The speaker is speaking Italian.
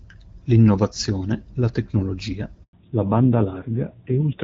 L'innovazione, la tecnologia, la banda larga e